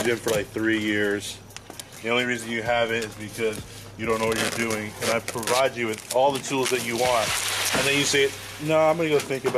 the gym for like three years, the only reason you have it is because you don't know what you're doing, and I provide you with all the tools that you want, and then you say, no, nah, I'm gonna go think